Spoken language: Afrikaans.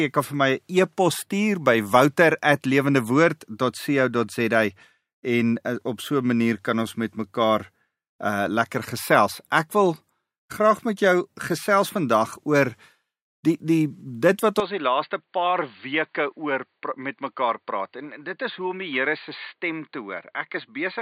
Jy kan vir my 'n e e-pos stuur by wouter@lewendewoord.co.za en eh, op so 'n manier kan ons met mekaar uh lekker gesels. Ek wil graag met jou gesels vandag oor die die dit wat ons die laaste paar weke oor pra, met mekaar praat en dit is hoe om die Here se stem te hoor. Ek is besig